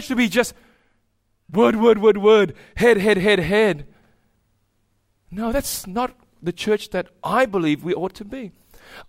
to be just word, word, word, word, head, head, head, head. No, that's not the church that I believe we ought to be.